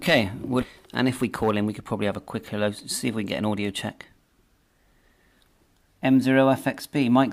okay we're and if we call in we could probably have a quick hello see if we can get an audio check M0FXB Mike